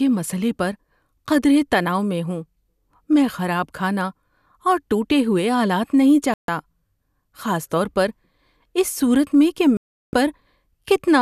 کے مسئلے پر قدرے تناؤ میں ہوں۔ میں خراب کھانا اور ٹوٹے ہوئے آلات نہیں چاہتا، خاص طور پر اس صورت میں کہ میں پر کتنا